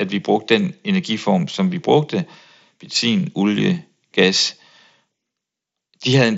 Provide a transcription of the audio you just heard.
at vi brugte den energiform, som vi brugte, benzin, olie, gas. De havde endda